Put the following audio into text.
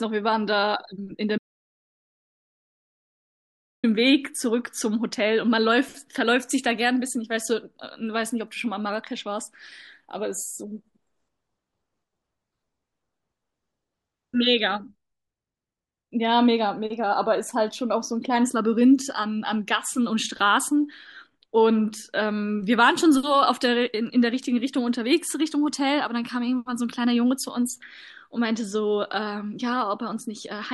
noch, wir waren da ähm, in der dem Weg zurück zum Hotel und man läuft, verläuft sich da gern ein bisschen. Ich weiß so, äh, weiß nicht, ob du schon mal in Marrakesch warst, aber es ist so mega. Ja, mega, mega. Aber ist halt schon auch so ein kleines Labyrinth an, an Gassen und Straßen. Und ähm, wir waren schon so auf der, in, in der richtigen Richtung unterwegs, Richtung Hotel. Aber dann kam irgendwann so ein kleiner Junge zu uns und meinte so, ähm, ja, ob er uns nicht äh,